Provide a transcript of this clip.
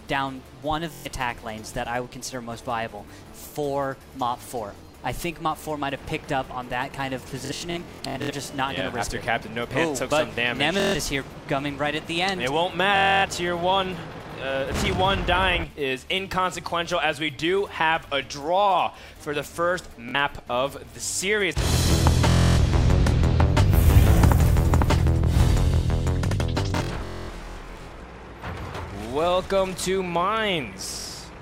down one of attack lanes that I would consider most viable for Mop 4. I think Mop 4 might have picked up on that kind of positioning, and they're just not yeah, going to risk after it. Captain No Pants took some damage. Nemesis here coming right at the end. It won't matter. Tier 1 uh, T1 dying is inconsequential as we do have a draw for the first map of the series. Welcome to Mines.